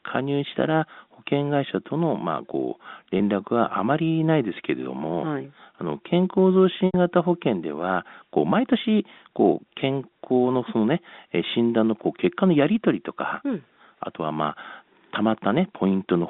加入したら保険会社との、まあこう、連絡はあまりないですけれども、はい、あの、健康増進型保険では、こう、毎年、こう、健康のそのね、診断のこう、結果のやり取りとか、うん、あとはまあ、たまったね、ポイントの